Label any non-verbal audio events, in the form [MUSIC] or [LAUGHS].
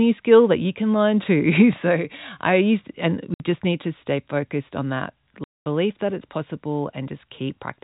new skill that you can learn too [LAUGHS] so I use and we just need to stay focused on that belief that it's possible and just keep